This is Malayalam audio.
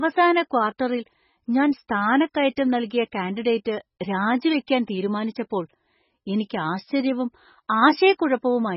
അവസാന ക്വാർട്ടറിൽ ഞാൻ സ്ഥാനക്കയറ്റം നൽകിയ കാൻഡിഡേറ്റ് രാജിവയ്ക്കാൻ തീരുമാനിച്ചപ്പോൾ എനിക്ക് ആശ്ചര്യവും ആശയക്കുഴപ്പവുമായി